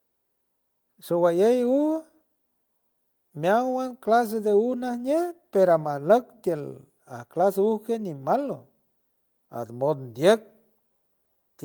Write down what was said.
showalley uj meawan clase de uj najñe pero a majleck tiel aj clase de uj ñimalo, ajmot ndieck